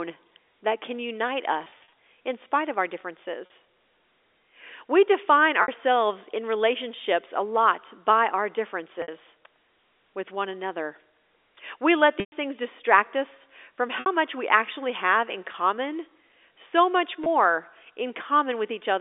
that can unite us in spite of our differences. We define ourselves in relationships a lot by our differences with one another. We let things distract us from how much we actually have in common, so much more in common with each